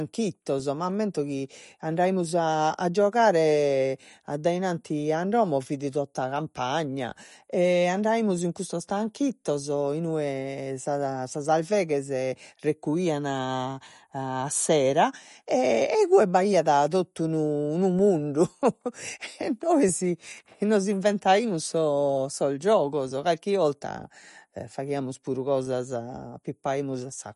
tanchittos m'ammento chi andaimus giogare addainanti an domo fit tota campagna e andaimus in custos tanchittos, inue sas sas 'alveghes recuian sera, e igue b'ìaiat totu unu unu mundu, e nois nos inventaimus sos sos giogos, calchi 'orta faghiamus puru cosas pippaimus a sa